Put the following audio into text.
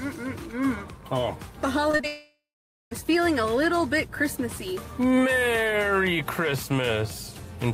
-mm -mm. Oh. The holiday was feeling a little bit Christmassy. Merry Christmas in